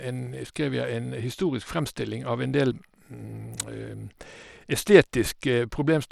en e skrev jeg en historisk fremstilling av en del estetiske